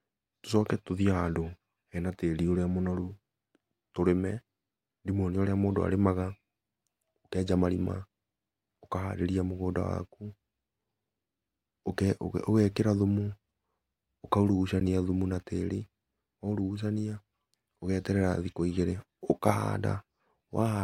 tũcoke tũthiĩ handũ hena tĩri ũrĩa mũnorũ tũrĩme , ndĩmũonie ũrĩa mũndũ arĩmaga akenja marima, ũkaharĩria mũgũnda wakũ, ũgekĩra thũmũ ũkaũrũcania thũmũ na tĩri waũrũgũcania ũgeterera thikũ igĩrĩ ũkahanda wahanda